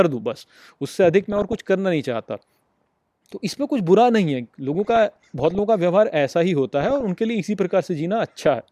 दूँ बस उससे अधिक मैं और कुछ करना नहीं चाहता तो इसमें कुछ बुरा नहीं है लोगों का बहुत लोगों का व्यवहार ऐसा ही होता है और उनके लिए इसी प्रकार से जीना अच्छा है